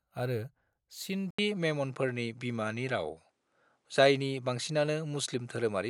आरो सिंधी मेमनफोरनि बिमानि राव, जायनि बांसिनानो मुस्लिम धोरोमारि